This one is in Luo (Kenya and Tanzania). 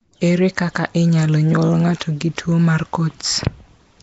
Ere kaka inyalo nyuol ng'ato gi tuo mar Coats?